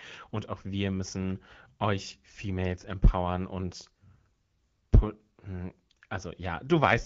und auch wir müssen euch Females empowern und hm, also ja, du weißt,